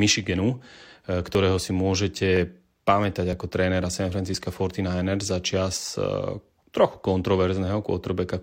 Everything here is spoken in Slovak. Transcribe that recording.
Michiganu, eh, ktorého si môžete pamätať ako trénera San Francisca 49ers za čas trochu kontroverzného quarterbacka